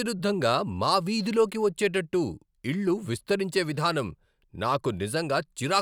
చట్టవిరుద్ధంగా మా వీధిలోకి వచ్చేటట్టు ఇళ్ళు విస్తరించే విధానం నాకు నిజంగా చిరాకు